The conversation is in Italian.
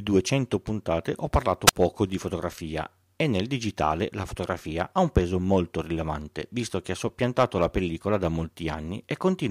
200 puntate ho parlato poco di fotografia e nel digitale la fotografia ha un peso molto rilevante, visto che ha soppiantato la pellicola da molti anni e continua